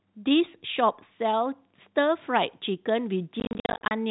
this shop sells Stir Fry Chicken with ginger